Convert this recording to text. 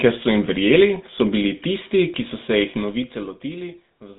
ker so jim verjeli, so bili tisti, ki so se jih Novice lotili, v